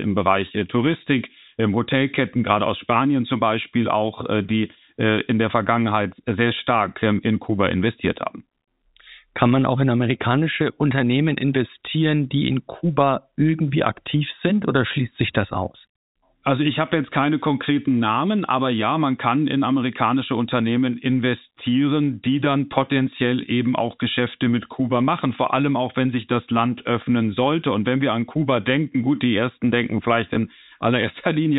im Bereich äh, Touristik, im Hotelketten, gerade aus Spanien zum Beispiel auch, äh, die in der Vergangenheit sehr stark ähm, in Kuba investiert haben. Kann man auch in amerikanische Unternehmen investieren, die in Kuba irgendwie aktiv sind oder schließt sich das aus? Also ich habe jetzt keine konkreten Namen, aber ja, man kann in amerikanische Unternehmen investieren, die dann potenziell eben auch Geschäfte mit Kuba machen, vor allem auch wenn sich das Land öffnen sollte. Und wenn wir an Kuba denken, gut, die ersten denken vielleicht in allererster Linie